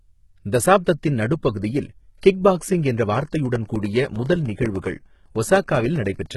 தசாப்தத்தின் நடுப்பகுதியில், kick boxing என்ற வார்த்தையுடன் கூடிய முதல் நிகழ்வுகள் ஒசாகாவில் நடைபெற்றன.